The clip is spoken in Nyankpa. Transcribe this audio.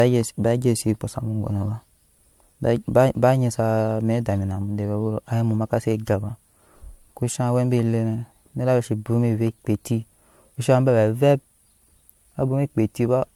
bagye bagye ze kpaa zam ba nyi za dami na mu de vɛɛ wero mu ma kpaa ze egya ba amma awɛ bi elenɛ nadu sasi bwoma ovɛɛ ekpaa ebi kushan bɛ we avep sa bwoma kpaa eti ba